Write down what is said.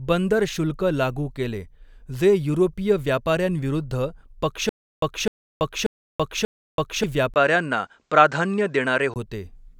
बंदर शुल्क लागू केले, जे युरोपीय व्यापाऱ्यांविरुद्ध पक्षपाती व्यापाऱ्यांना प्राधान्य देणारे होते.